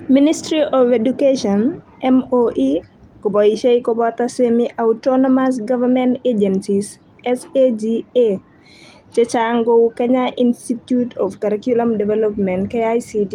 Ministry of Education (MoE) koboisie koboto Semi-autonomous government agencies (SAGAs) che chang' kou Kenya Institute of Curriculum Development (KICD)